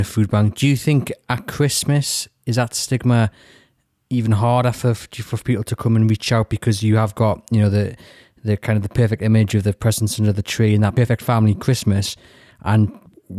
a food bank. Do you think at Christmas is that stigma even harder for for people to come and reach out because you have got you know the the kind of the perfect image of the presents under the tree and that perfect family Christmas, and